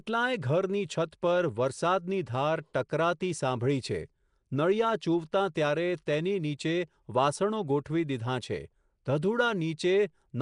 કેટલાંય ઘરની છત પર, વરસાદની ધાર, ટકરાતી સાંભળી છે, નળિયાં ચૂવતાં ત્યારે, તેની નીચે, વાસણો ગોઠવી દીધાં છે, ધધૂડા નીચે,